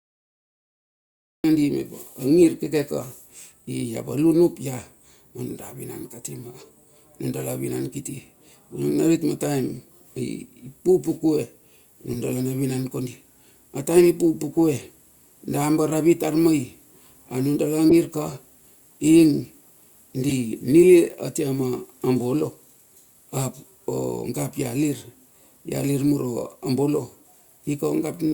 nandi mep angir keke ka, ing ia valun uop manunda vinan kati ma nundala vinan kiti. Vunang narit ataem ipupukue nundala na vinan kondi. A taem i pupukue da ambar ravi tar mei? Anundala ngir ka, ing di nilia tia ma bolo o gap ia lir, ialir mur a bolo, ika